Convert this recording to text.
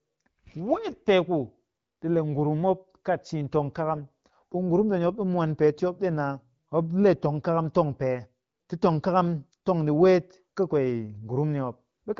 Weet pee ku ɗi le ngurum mop kat ciin tong kakam, ɓe ngurum ndeni mop ɗi mwan pee ti mop ɗi naa mop le tong kakam tong pee. Ti tong kakam tong ɗi weet kɨ kwee ngurum ni mop. Ɓe